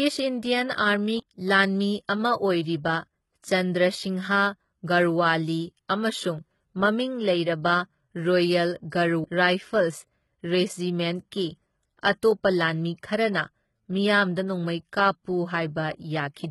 Indian ꯑꯥꯔꯃꯤꯒꯤ ꯂꯥꯟꯃꯤ ꯑꯃ ꯑꯣꯏꯔꯤꯕ ꯆꯟꯗ꯭ꯔ ꯁꯤꯡꯍ ꯒꯔꯋꯥꯂꯤ ꯑꯃꯁꯨꯡ ꯃꯃꯤꯡ ꯂꯩꯔꯕ ꯔꯣꯌꯜ ꯒꯔꯋꯥꯜ ꯔꯥꯏꯐꯜꯁ ꯔꯦꯖꯤꯃꯦꯟꯠꯀꯤ ꯑꯇꯣꯞꯄ ꯂꯥꯟꯃꯤ ꯈꯔꯅ ꯃꯤꯌꯥꯝꯗ ꯅꯣꯡꯃꯩ ꯀꯥꯞꯄꯨ ꯍꯥꯏꯕ ꯌꯥꯈꯤꯗꯦ꯫